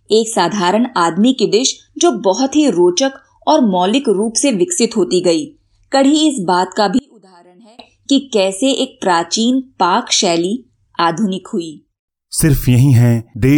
एक साधारण आदमी की डिश जो बहुत ही रोचक और मौलिक रूप से विकसित होती गई कढ़ी इस बात का भी उदाहरण है कि कैसे एक प्राचीन पाक शैली आधुनिक हुई सिर्फ यही है